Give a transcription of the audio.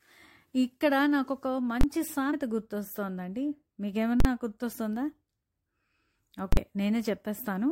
ఇక్కడ నాకు ఒక మంచి సామెత గుర్తొస్తోందండి మీకేమన్నా గుర్తొస్తుందా ఓకే నేనే చెప్పేస్తాను